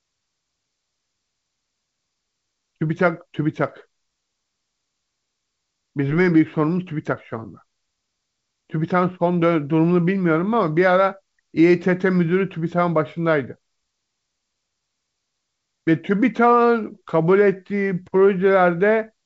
TÜBİTAK, TÜBİTAK. Bizim en büyük sorunumuz TÜBİTAK şu anda. TÜBİTAK'ın son dö- durumunu bilmiyorum ama bir ara İETT müdürü TÜBİTAK'ın başındaydı. Ve TÜBİTAK'ın kabul ettiği projelerde